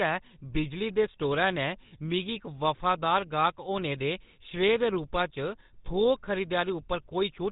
बिजली दे स्टोरै ने मिगी इक वफादार गाह्क होने दे श्रेऽ दे रूपै च थोक खरीदारी उप्पर कोई छूट